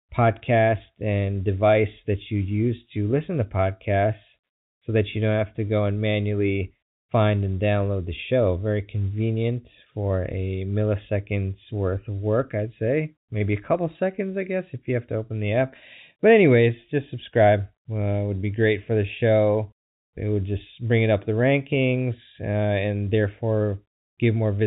podcast and device that you use to listen to podcasts so that you don't have to go and manually find and download the show. Very convenient for a milliseconds worth of work, I'd say maybe a couple seconds, I guess, if you have to open the app. But, anyways, just subscribe. Uh, would be great for the show. It would just bring it up the rankings uh, and therefore give more